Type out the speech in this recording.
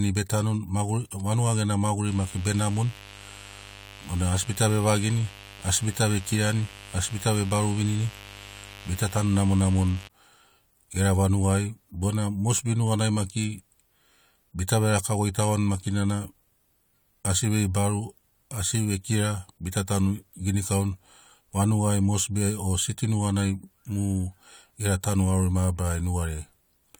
be tanuni maguri vanuga gena maguri maki be namoni bona asi bita vevagini asi bita vekirani asi bita veibaru vivinini bita tanu namonamoni gera vanugai bona mosbi nuganai maki bita veraka goitagoni makina na asi vei baru asi vekira bita tanu ginikauni vanugai mosbiai o siti nuganai mu gera tanu garori mabarari nugariai.